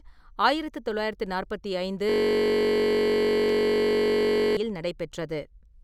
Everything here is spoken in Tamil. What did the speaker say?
ஆயிரத்து தொள்ளாயிரத்து நாற்பத்தி ஐந்து செங்கோட்டையில் நடைபெற்றது.